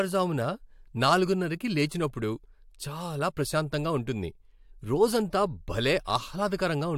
తెల్లవారుజామున నాలుగున్నరకి లేచినప్పుడు చాలా ప్రశాంతంగా ఉంటుంది, రోజంతా భలే ఆహ్లాదకరంగా